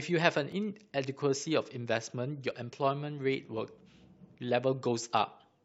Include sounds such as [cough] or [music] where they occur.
if you have an inadequacy of investment your unemployment [unintelligible] were level goes up